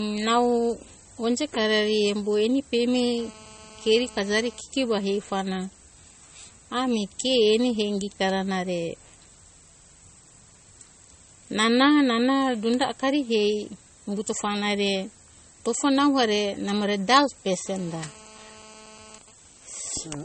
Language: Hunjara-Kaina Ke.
nau onjekarari embo eni pemi keri kajari kikiva ehe ufana ami ke eni henge ara na re nana nana donda akari hie umbuto ufana re tofo nau hare namore da ufo re na